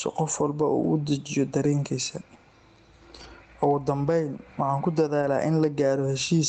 si qof walba uu u dejiyo dareenkiisa. Ugu dambayn, waxaan ku dadaalaa in la gaaro heshiis